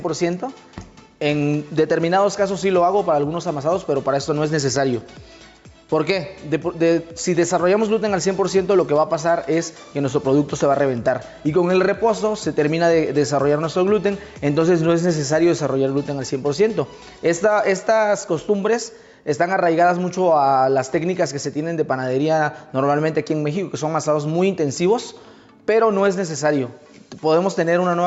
100%. En determinados casos sí lo hago para algunos amasados, pero para esto no es necesario. ¿Por qué? si desarrollamos gluten al 100%, lo que va a pasar es que nuestro producto se va a reventar. Y con el reposo se termina de, desarrollar nuestro gluten, entonces no es necesario desarrollar gluten al 100%. estas costumbres están arraigadas mucho a las técnicas que se tienen de panadería normalmente aquí en México, que son amasados muy intensivos, pero no es necesario. Podemos tener una nueva